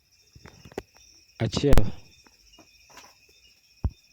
Achiel